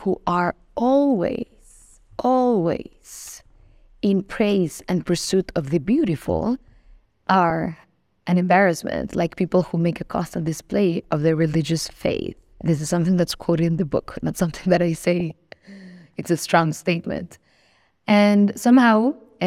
who are always, always in praise and pursuit of the beautiful are an embarrassment, like people who make a constant display of their religious faith. This is something that's quoted in the book, not something that I say. It's a strong statement. And somehow,